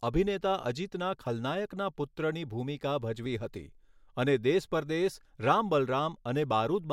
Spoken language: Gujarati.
અભિનેતા અજિતના ખલનાયકના પુત્રની ભૂમિકા ભજવી હતી અને દેસ પરદેસ, રામ બલરામ અને બારુદમાં